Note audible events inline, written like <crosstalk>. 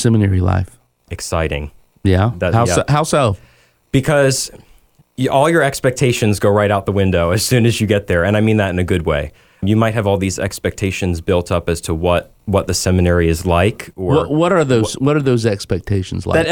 seminary life? Exciting. Yeah. That, how, yeah. So, how so? Because you, all your expectations go right out the window <laughs> as soon as you get there. And I mean that in a good way. You might have all these expectations built up as to what what the seminary is like or what, what are those what, what, are those expectations like that